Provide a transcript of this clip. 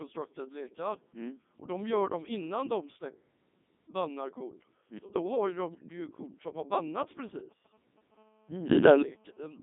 preconstructed lekar. Mm. Och de gör dem innan de släpper bannarkort. Mm. Så då har de ju kort som har bannats precis. Mm. I den leken. Mm.